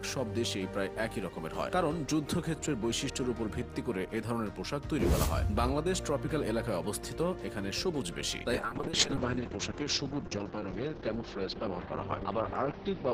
সব দেশেই প্রায় একই রকমের হয় কারণ যুদ্ধক্ষেত্রের বৈশিষ্ট্যের উপর ভিত্তি করে এ ধরনের পোশাক তৈরি করা হয় বাংলাদেশ ট্রপিক্যাল এলাকায় অবস্থিত এখানে সবুজ বেশি তাই আমাদের সেনাবাহিনীর পোশাকে সবুজ জলপাই রঙের ক্যামোফ্লেস ব্যবহার করা করা হয় আবার আর্কটিক বা